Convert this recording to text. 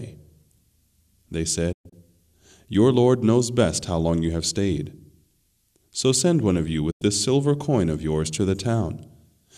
They said, Your Lord knows best how long you have stayed. So send one of you with this silver coin of yours to the town,